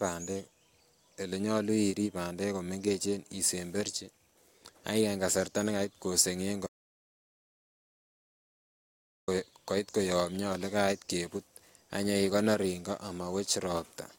bandek elenyolu irib bandek isemberchi ak ikany kasarta nekait koseng'eng koit koyomyo olekait kebut ak inyekonor en go amowech ropta